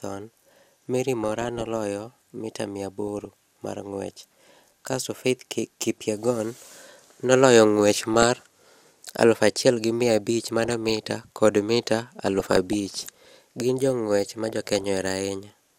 Mary Moraa noloyo mita miya aboro mar ng'wech kasto Faith Kipyegon noloyo ng'wech mar alufu achiel gi miya abich mano mita kod mita alufu abich. Gin jong'wech ma jo Kenya ohero ahinya.